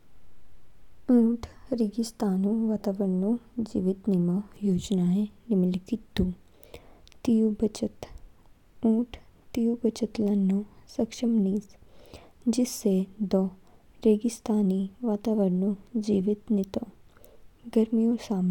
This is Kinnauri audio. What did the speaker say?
ऊंटू रेगिस्तानू वातावरणऊ जीवित नीमो योजनाएं निम्नलिखित दू। तीऊ बचत। ऊंट तीऊ बचत लानों सक्षम निज। जिससे दो रेगिस्तानी वातावरओ जीवित नितो। गर्मियों सामना।